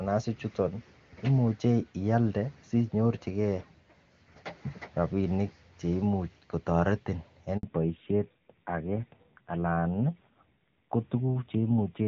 mananas ichuton imuche ialde sinyorchigee rabinik cheimuch kotoretin en boishet age alan niii ko tukuk cheimuche